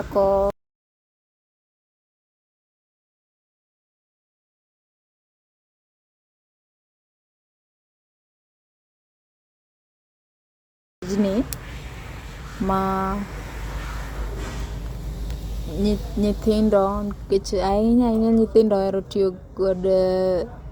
ichako, tijni ma nyithindo nkech ahinya ahinya nyithindo ohero tiyo kod